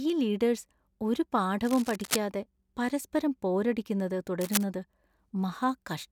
ഈ ലീഡേഴ്‌സ് ഒരു പാഠവും പഠിക്കാതെ പരസ്പരം പോരടിക്കുന്നത് തുടരുന്നത് മഹാകഷ്ടം